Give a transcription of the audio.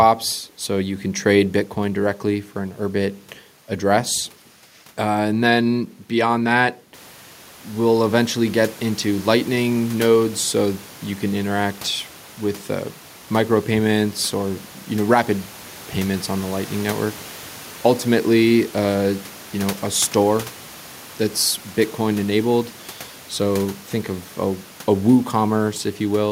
swaps, so you can trade Bitcoin directly for an Urbit address. Uh, and then beyond that, we'll eventually get into Lightning nodes, so you can interact with uh, micropayments or you know rapid payments on the Lightning network. Ultimately, uh, you know a store that's Bitcoin enabled. So think of a, a WooCommerce, if you will,